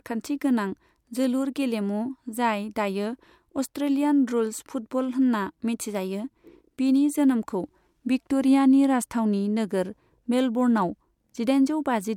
आसारखान्थि गोनां जोलुर गेलेमु जाय दायो अस्ट्रेलियान रुल्स फुटबल होन्ना मिथिजायो बेनि जोनोमखौ विक्ट'रियानि राजथावनि नोगोर मेलबर्नाव जिदाइनजौ बाजिदाइन